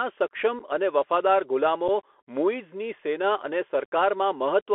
સક્ષમ અને વફાદાર ગુલામો મુઈઝની સેના અને સરકારમાં મહત્ત્વના